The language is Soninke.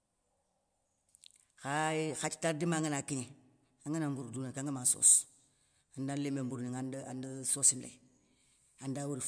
Kha i khathitade dima ngana kigné, angana mbour dounŋé ké angama sosse, anda lémé mbourouni nŋa andi sossi léy, anda wori